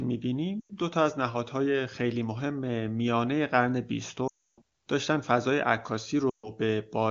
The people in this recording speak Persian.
میبینیم دو تا از نهادهای خیلی مهم میانه قرن بیستم داشتن فضای عکاسی رو به